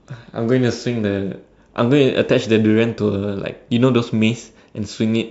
I'm going to swing the I'm going to attach the durian to a like you know those maize and swing it